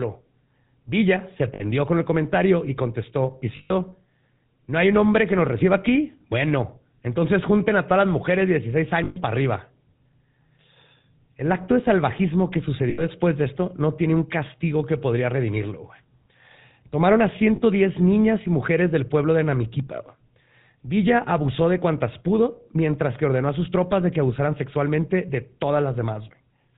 Villa se prendió con el comentario y contestó, y cito, ¿no hay un hombre que nos reciba aquí? Bueno, entonces junten a todas las mujeres de 16 años para arriba. El acto de salvajismo que sucedió después de esto no tiene un castigo que podría redimirlo. Tomaron a 110 niñas y mujeres del pueblo de Namiquipa Villa abusó de cuantas pudo, mientras que ordenó a sus tropas de que abusaran sexualmente de todas las demás.